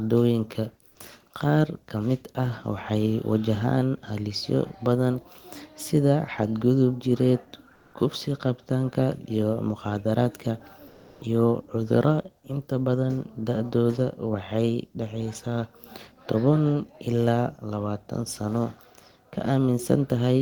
wadooyinka. Qaar ka mid ah waxay wajahaan halisyo badan sida xadgudub jireed, kufsi, qabatinka mukhaadaraadka, iyo cudurro. Inta badan da’dooda waxay u dhaxaysaa toban ilaa labaatan sano. Kaminsanthy